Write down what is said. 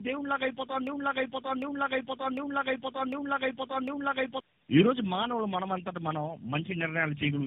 దేవునిలాగా అయిపోతావు ఈరోజు మానవులు మనమంతట మనం మంచి నిర్ణయాలు చేయగలుగుతాం